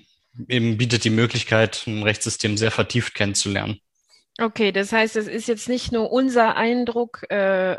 eben bietet die Möglichkeit, ein Rechtssystem sehr vertieft kennenzulernen. Okay, das heißt, es ist jetzt nicht nur unser Eindruck